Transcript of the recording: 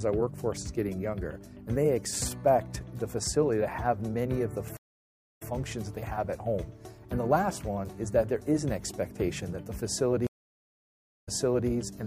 is our workforce is getting younger, and they expect the facility to have many of the functions that they have at home. And the last one is that there is an expectation that the facilities and